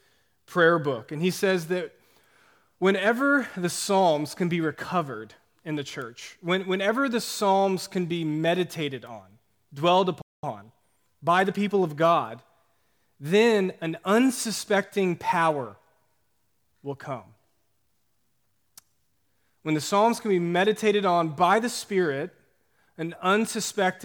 prayer book. And he says that whenever the Psalms can be recovered in the church, when, whenever the Psalms can be meditated on, dwelled upon by the people of God, then an unsuspecting power will come. When the Psalms can be meditated on by the Spirit, an unsuspecting